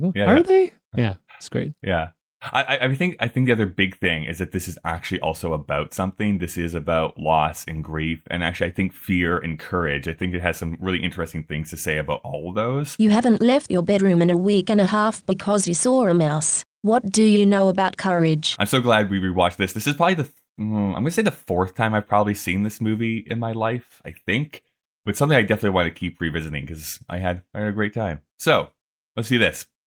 well, oh, yeah, are yeah. they? Yeah, it's great. Yeah. I, I think I think the other big thing is that this is actually also about something. This is about loss and grief, and actually, I think fear and courage. I think it has some really interesting things to say about all of those. You haven't left your bedroom in a week and a half because you saw a mouse. What do you know about courage? I'm so glad we rewatched this. This is probably the hmm, I'm going to say the fourth time I've probably seen this movie in my life. I think but something I definitely want to keep revisiting because I had I had a great time. So let's do this